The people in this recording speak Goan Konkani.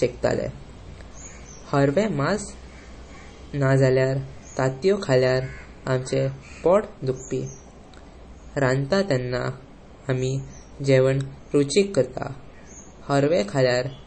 शेकतलें। हर्वे मास नाजाळ्यार तातीयो खालयार आमचें पोट दुखपी। रांता तेनां आमी गेवनं रुचिक करतां, हर्वे खालयार